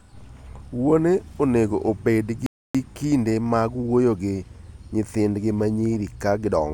Wuone onego obed gi kinde mag wuoyo gi nyithindgi ma nyiri ka gidongo.